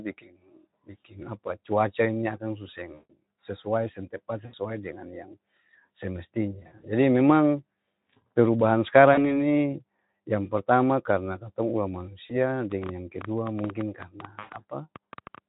biking biking-apa cuaca ini akang su seng sesuai seng tepat sesuai dengan yang semestinya jadi memang, perubahan s'karang ini, yang pertama karna katong ulah manusia, deng yang kedua mungkin karna apa?